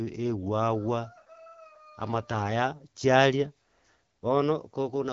eewawa. amataya aya. `chiaria. Bonogee gogokona